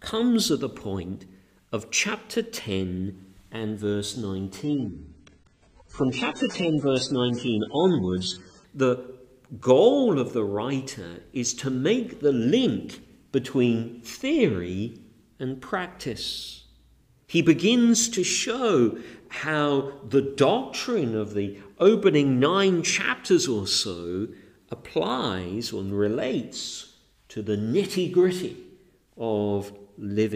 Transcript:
comes at the point of chapter 10 and verse 19. From chapter 10, verse 19 onwards, the goal of the writer is to make the link between theory and practice. He begins to show how the doctrine of the opening nine chapters or so applies and relates to the nitty gritty of